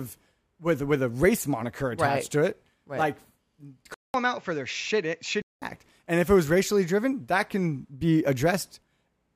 of with with a race moniker attached right. to it. Right. Like, call them out for their shit shitty act. And if it was racially driven, that can be addressed